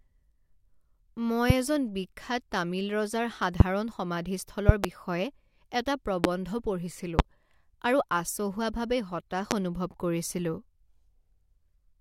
মই এজন বিখ্যাত তামিল ৰজাৰ সাধাৰণ সমাধিস্থলৰ বিষয়ে এটা প্ৰবন্ধ পঢ়িছিলোঁ আৰু আচহুৱাভাৱে হতাশ অনুভৱ কৰিছিলোঁ।